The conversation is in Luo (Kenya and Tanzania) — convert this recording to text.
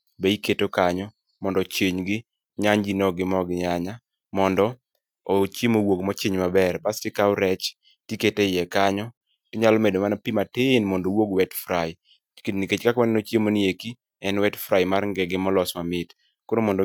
be iketo kanyo mondo ochiny gi nyanji no gi mo gi nyanya, mondo o chiemo owuog mochiny maber. Bas tikao rechtikete e ie kanyo tinyalo medo mana pi matin mondo owuog wet fry, nike nikech kaka waneno chiemo ni eki en wet fry mar ngegr molos mamit. Koro mondo